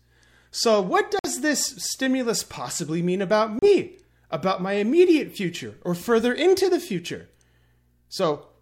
So, what does this stimulus possibly mean about me, about my immediate future, or further into the future? So,